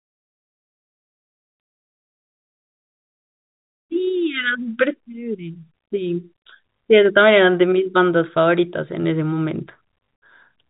Sí, era súper chévere. Sí. Sí, esas también eran de mis bandas favoritas en ese momento.